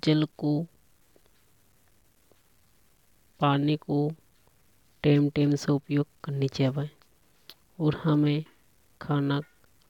जल को पानी को टेम टेम पे उपयोग करनी चावे। और हमें खाना